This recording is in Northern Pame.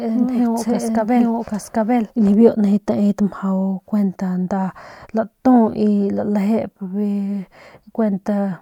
gutsje njeu cascabel nibiu nijiy tedat mjau kuent nda latu y lalejep kuent